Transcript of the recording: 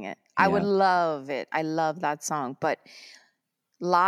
it. Yeah. I would love it. I love that song, but